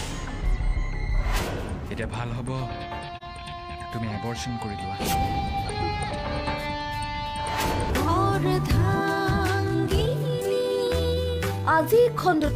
এতিয়া ভাল হ'ব তুমি এবৰ্চন কৰি লোৱা আজিৰ খণ্ডটি